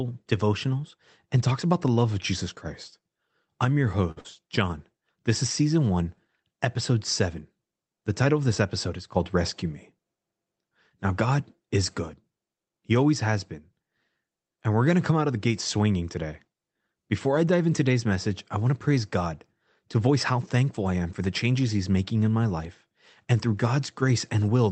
devotionals, and talks about the love of Jesus Christ. I'm your host, John. This is season one, episode seven. The title of this episode is called Rescue Me. Now, God is good, He always has been. And we're going to come out of the gate swinging today. Before I dive into today's message, I want to praise God to voice how thankful I am for the changes He's making in my life and through God's grace and will,